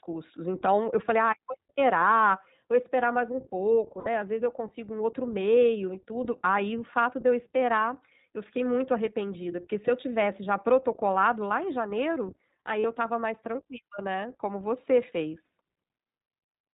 custos. Então, eu falei, ah, eu vou esperar, vou esperar mais um pouco, né? Às vezes eu consigo um outro meio e tudo. Aí, o fato de eu esperar, eu fiquei muito arrependida, porque se eu tivesse já protocolado lá em janeiro, aí eu tava mais tranquila, né? Como você fez.